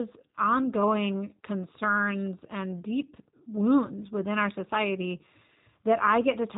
ongoing concerns and deep wounds within our society that I get to